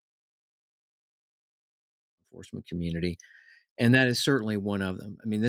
our folks uh, in the intelligence and law enforcement community, and that is certainly one of them. I mean,